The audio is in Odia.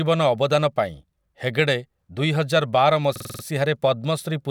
ଆଜୀବନ ଅବଦାନ ପାଇଁ ହେଗଡ଼େ ଦୁଇହଜାରବାର ମସିହାରେ ପଦ୍ମଶ୍ରୀ